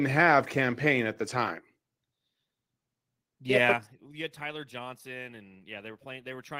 have Cam Payne at the time. Yeah, yeah but- you had Tyler Johnson, and yeah, they were playing. They were trying